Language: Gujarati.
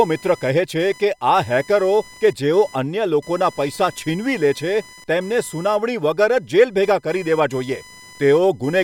મિત્ર કહે છે કે, આ હેકરો કે જેઓ અન્ય લોકોના પૈસા છીનવી લે છે તેમને સુનાવણી વગર જ જેલ ભેગા કરી દેવા જોઈએ. તેઓ